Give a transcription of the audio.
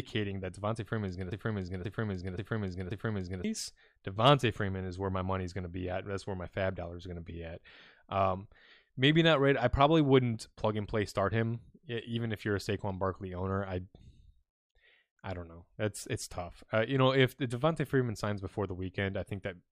indicating that Devonta Freeman is going to case, Devonta Freeman is where my money is going to be at. That's where my Fab dollars is going to be at. Um, maybe not right. I probably wouldn't plug and play start him, even if you're a Saquon Barkley owner. I. I don't know. That's it's tough. Uh, you know, if the Devonta Freeman signs before the weekend, I think that